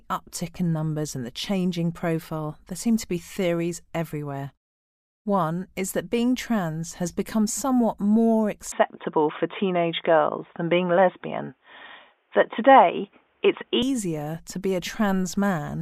uptick in numbers and the changing profile, there seem to be theories everywhere. One is that being trans has become somewhat more acceptable for teenage girls than being lesbian. That today, it's easier to be a trans man